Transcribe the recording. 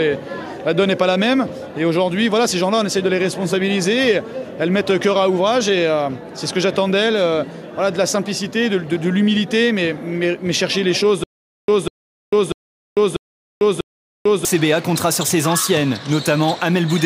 la donne n'est pas la même. Et aujourd'hui, voilà, ces gens-là, on essaie de les responsabiliser. Elles mettent cœur à ouvrage et euh, c'est ce que j'attends d'elles. Euh, de la simplicité, de, l'humilité, mais, chercher les choses FCBA comptera sur ses anciennes, notamment Amel